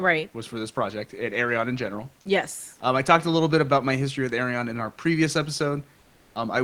right was for this project at ayreon in general yes um, i talked a little bit about my history with ayreon in our previous episode um, i